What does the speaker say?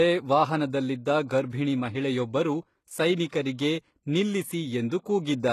ವಾಹನದಲ್ಲಿದ್ದ ಗರ್ಭಿಣಿ ಮಹಿಳೆಯೊಬ್ಬರು ಸೈನಿಕರಿಗೆ ನಿಲ್ಲಿಸಿ ಎಂದು ಕೂಗಿದ್ದಾರೆ.